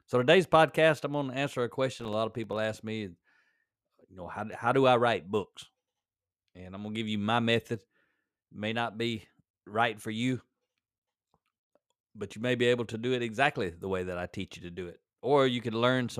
So, today's podcast, I'm going to answer a question a lot of people ask me you know, how, how do I write books? And I'm going to give you my method. may not be right for you, but you may be able to do it exactly the way that I teach you to do it. Or you could learn some